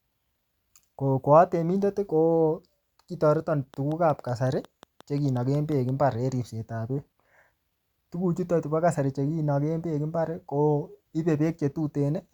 Koatemindet kitoreton tuguk ab kasari chekinoken beek mbaar en ripset ab beek amun ibe beek chetuten